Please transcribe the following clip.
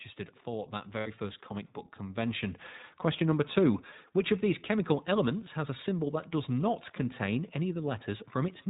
registered for that very first comic book convention. Question number two Which of these chemical elements has a symbol that does not contain any of the letters from its